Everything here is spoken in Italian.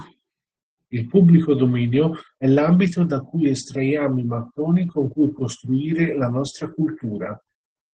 Il pubblico dominio è l‘ambito da cui estraiamo i mattoni con cui costruire la nostra cultura.